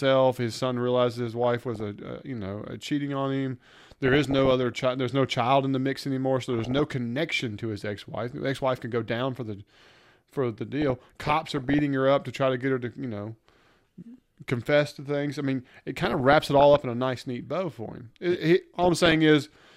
himself. His son realizes his wife was a, a you know a cheating on him. There is no other child. There's no child in the mix anymore, so there's no connection to his ex-wife. The ex-wife can go down for the for the deal. Cops are beating her up to try to get her to you know confess to things. I mean, it kind of wraps it all up in a nice, neat bow for him. It, it, all I'm saying is